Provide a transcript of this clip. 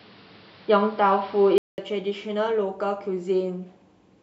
Yong Tau Foo is a traditional local cuisine